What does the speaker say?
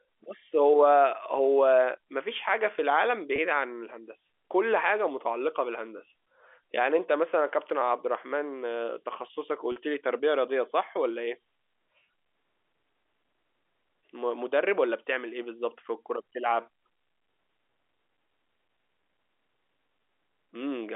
بص هو هو مفيش حاجة في العالم بعيدة عن الهندسة كل حاجة متعلقة بالهندسة يعني أنت مثلا يا كابتن عبد الرحمن آه، تخصصك قلت لي تربية رياضية صح ولا إيه؟ م- مدرب ولا بتعمل إيه بالظبط في الكورة بتلعب؟ امم